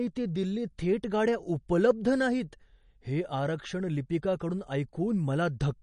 ते दिल्ली थेट गाड्या उपलब्ध नाहीत हे आरक्षण लिपिकाकडून ऐकून मला